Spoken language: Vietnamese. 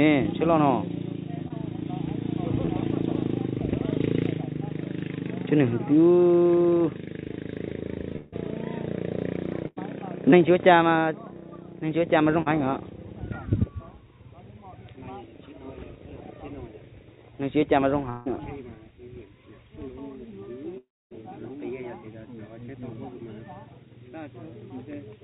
nè chết lo nó chết này cứ nên chúa cha mà nên chúa cha mà trong hai ngựa nên chúa cha mà trong ngựa